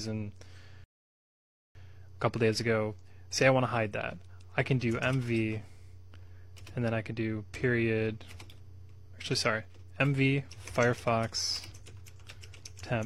reason a couple days ago say I want to hide that I can do mv and then I can do period actually sorry mv Firefox temp